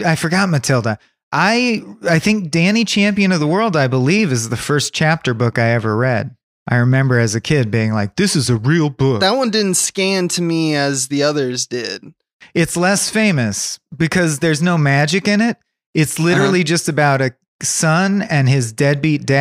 I forgot Matilda. I I think Danny Champion of the World, I believe, is the first chapter book I ever read. I remember as a kid being like, this is a real book. That one didn't scan to me as the others did. It's less famous because there's no magic in it. It's uh-huh. literally uh-huh. just about a son and his deadbeat